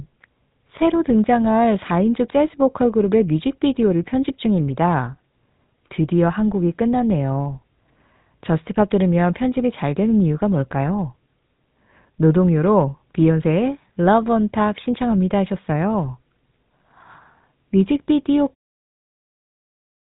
새로 등장할 4인조 재즈 보컬 그룹의 뮤직비디오를 편집 중입니다. 드디어 한국이 끝났네요. 저스트팝 들으면 편집이 잘 되는 이유가 뭘까요? 노동요로 비욘세의 Love on Top 신청합니다 하셨어요. 뮤직비디오 감독님?